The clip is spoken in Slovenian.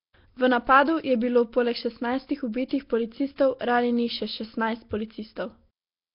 V napadu je bilo poleg šestnajstih ubitih policistov ranjenih še šestnajst policistov.